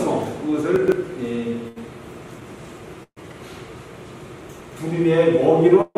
그것을 예, 두리의 먹이로